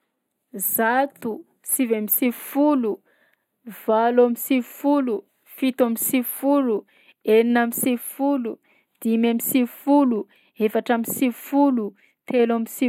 Zato, sivy sivifolo, valo amby sivifolo, fito amby sivifolo, enina amby sivifolo, dimy amby sivifolo, efatra amby sivy folo, telo amby